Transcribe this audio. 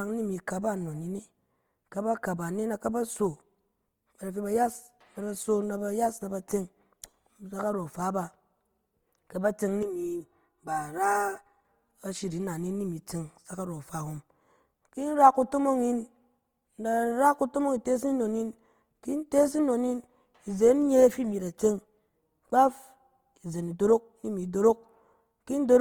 gang ni in kaba inon in ne. Ka ba kaba ne, na ka ba so. Ba da fɛ ba yas, na so na ba yas, na ba tseng sak narɔ ifa bá. Ka ba tse ni imi kpa ra ashiri a nan in ni imi tseng sak narɔ ifa hom. Ki in ra kutomong yin, na ra kutomong itees inon in, ki in tees inon in, izen nye fin in da tse, kpaf izen idorok, ni imi dorok, kin in